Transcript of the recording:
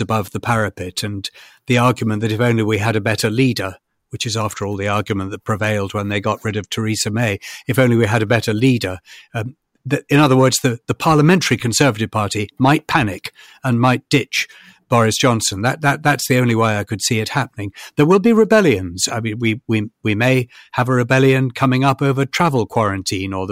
above the parapet and the argument that if only we had a better leader, which is, after all, the argument that prevailed when they got rid of Theresa May, if only we had a better leader. Um, in other words, the, the parliamentary Conservative Party might panic and might ditch Boris Johnson. That that that's the only way I could see it happening. There will be rebellions. I mean, we we we may have a rebellion coming up over travel quarantine, or the